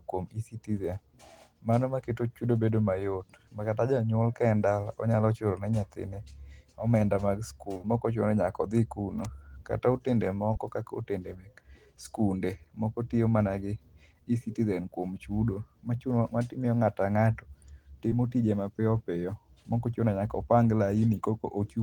kuom Ecitizen. Mano maketo chudo bedo mayot. Ma kata janyuol ka en dala onyalo chulo ne nyathine omenda mar skul, ma ok ochuno ni nyaka odhi kuno. Kata otende moko kaka otende mek skunde, moko tiyo mana gi Ecitizen kuom chudo, machuno mamiyo ng'ato ka nga'to timo tije ma piyopiyo mok ochuno ni nyaka opang laini korka ochudi.